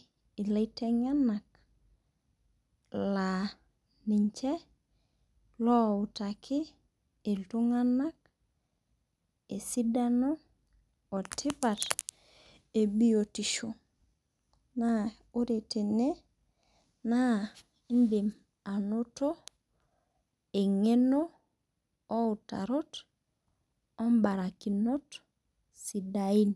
ilaiteng'ena laa ninche loutaki iltung'ana esidano etipat ebiotisho naa ore tene idim anoto eng'eno outarot obarakinot sidain